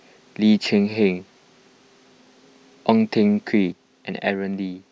Lee Cheng Ong Tiong Khiam and Aaron Lee